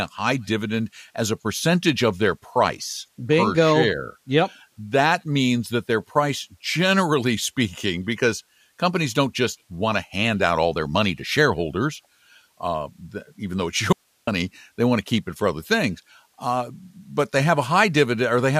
a high dividend as a percentage of their price Bingo. per share, yep, that means that their price, generally speaking, because companies don't just want to hand out all their money to shareholders, uh, th- even though it's money, they want to keep it for other things. Uh, but they have a high dividend or they have